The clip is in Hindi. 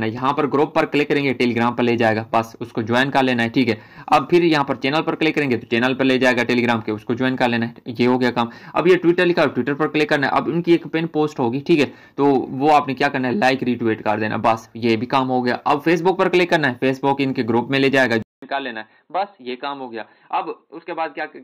है यहाँ पर ग्रुप पर क्लिक करेंगे टेलीग्राम पर ले जाएगा बस उसको ज्वाइन कर लेना है ठीक है अब फिर यहाँ पर चैनल पर क्लिक करेंगे तो चैनल पर ले जाएगा टेलीग्राम के उसको ज्वाइन कर लेना है ये हो गया काम अब ये ट्विटर लिखा ट्विटर पर क्लिक करना है अब उनकी एक पेन पोस्ट होगी ठीक है तो वो आपने क्या करना है लाइक रिट्वीट कर देना बस ये भी काम हो गया अब फेसबुक पर क्लिक करना है फेसबुक इनके ग्रुप में ले जाएगा ज्वाइन कर लेना है बस ये काम हो गया अब उसके बाद क्या